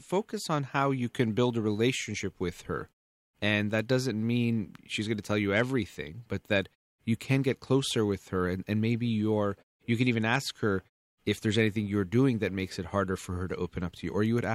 focus on how you can build a relationship with her. And that doesn't mean she's going to tell you everything, but that you can get closer with her and, and maybe you're you can even ask her if there's anything you're doing that makes it harder for her to open up to you or you would have